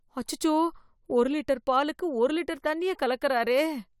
அச்சச்சோ, ஒரு லிட்டர் பாலுக்கு ஒரு லிட்டர் தண்ணிய கலக்கறாரே.